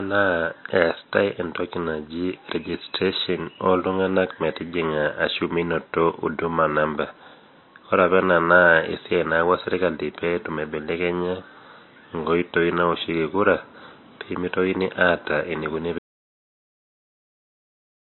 naa, eetai entoki naji registration oltung'anak metijing'a ashu minoto Huduma Number. Ore apa ena naa esiai naawua serkali peetum aibelekenya inkoitoii naoshieki kura, pimitokini aata enikoni